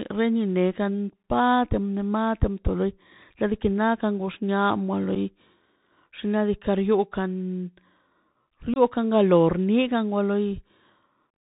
reni ne kan palt matlten to roi rediken nakan gox niakan por roi xnaꞌ diikaꞌ wyokan wyokan galor nika goroi